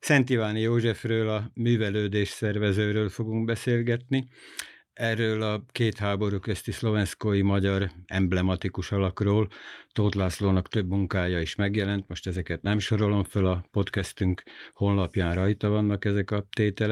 Szent Iváni Józsefről, a művelődés szervezőről fogunk beszélgetni. Erről a két háború közti szlovenszkói magyar emblematikus alakról Tóth Lászlónak több munkája is megjelent, most ezeket nem sorolom föl, a podcastünk honlapján rajta vannak ezek a tételek,